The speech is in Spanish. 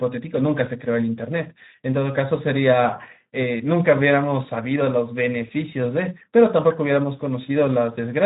hipotético nunca se creó el internet. En todo caso, sería, eh, nunca hubiéramos sabido los beneficios de, pero tampoco hubiéramos conocido las desgracias,